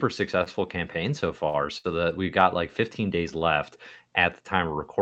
successful campaign so far. So that we've got like 15 days left at the time of recording